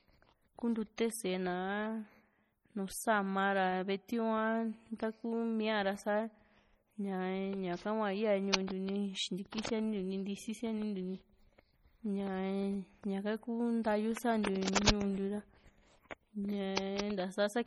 kuntute sée na, nùù sa´ma ra v´e tiu´n a ntakumia ra sa ña ñaa ka hua ya ñuu ntiu ni xintiki siani ntiuni, ni ntisi siani ntiuni ña ña´ka kuu ntayu santiu ñuu ntiu ra ñaa ntasa sa